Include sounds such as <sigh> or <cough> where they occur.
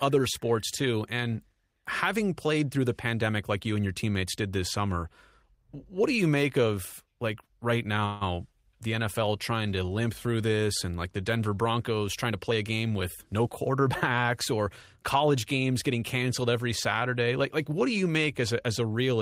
other sports too, and having played through the pandemic like you and your teammates did this summer, what do you make of like right now the NFL trying to limp through this and like the Denver Broncos trying to play a game with no <laughs> quarterbacks or college games getting canceled every Saturday. Like like what do you make as a, as a realist